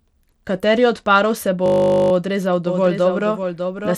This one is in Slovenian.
Kateri od parov se bo odrezal dovolj dobro, da si bo